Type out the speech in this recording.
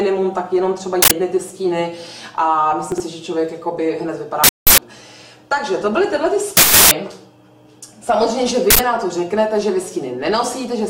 minimum, tak jenom třeba jedny ty stíny a myslím si, že člověk jakoby hned vypadá líp. Takže to byly tyhle ty stíny. Samozřejmě, že vy mi na to řeknete, že stíny nenosíte, že